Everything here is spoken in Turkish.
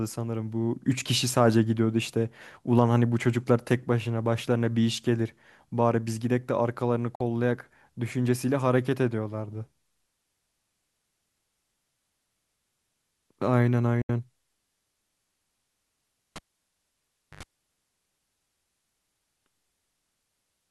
sanırım. Bu üç kişi sadece gidiyordu işte. Ulan hani bu çocuklar tek başına başlarına bir iş gelir. Bari biz gidek de arkalarını kollayak düşüncesiyle hareket ediyorlardı. Aynen aynen.